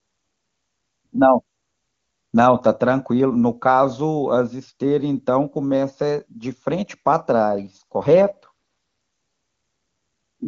Não, Não, tá tranquilo. No caso, as esteiras, então, começa é de frente para trás, correto?